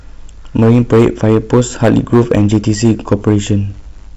Marine Parade Fire Post Hartley Grove and J T C Corporation